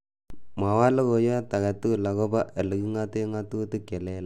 mwowon logoyot alaktugul agopo uleging'oten ngotutik jelelach